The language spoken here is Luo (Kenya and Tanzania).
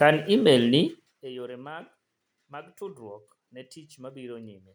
Kan imel ni e yore mag mag tudruok ne tich mabiro nyime.